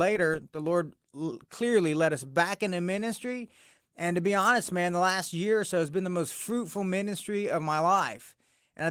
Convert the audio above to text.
later, the Lord l- clearly led us back into ministry and to be honest, man, the last year or so has been the most fruitful ministry of my life. And I